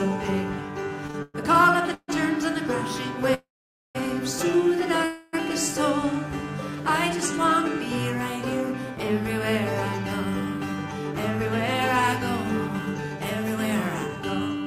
big. The call of the terns and the crashing waves soothe.